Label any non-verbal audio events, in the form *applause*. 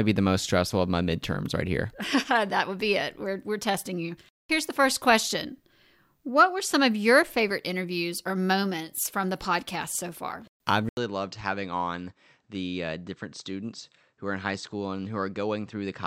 be the most stressful of my midterms right here. *laughs* that would be it. We're, we're testing you. Here's the first question What were some of your favorite interviews or moments from the podcast so far? I have really loved having on the uh, different students who are in high school and who are going through the